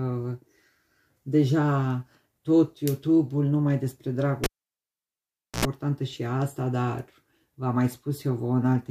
deja tot YouTube-ul numai despre dragoste importantă și asta, dar v-am mai spus eu vouă în alte